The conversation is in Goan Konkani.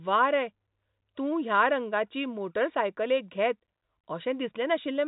व्वा रे! तूं ह्या रंगाची मोटारसायकले घेत अशें दिसलें नाशिल्लें